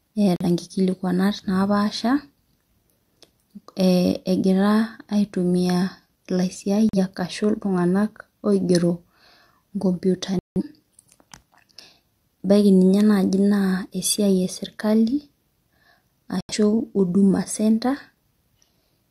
eeta nkilikuanat napaasha e gira aitumia laisiayiak ashu ltunganak oigero nkomputani ebaki nai na esiai eserkali ashu huduma centre